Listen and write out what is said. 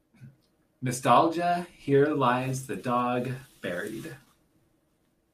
Nostalgia Here lies the dog buried.